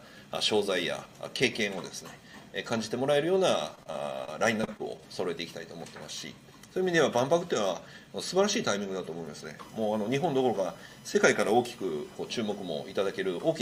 商材や経験をですね感じてもらえるようなラインナップを揃えていきたいと思ってますしそういう意味では万博っていうのは素晴らしいタイミングだと思いますねもうあの日本どころか世界から大きくこう注目もいただける大きなタイミ